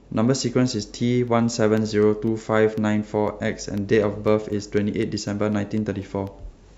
Number sequence IS T one seven Zero two five nine four X and Date of birth IS twenty eight December nineteen thirty four